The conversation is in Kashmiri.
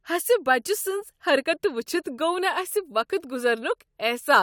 ۂسۍبچہٕ سٕنز حرکتہٕ وٕچھتھ گوٚو نہٕ اسہ وقت گزرنک احساس۔